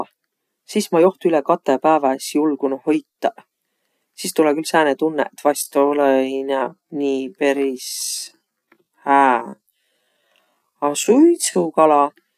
sis ma joht üle katõ päävä es julgunuq hoitaq. Sis tulõ külq sääne tunnõq, et vaest olõ-i inämp nii peris hää. A suidsukala,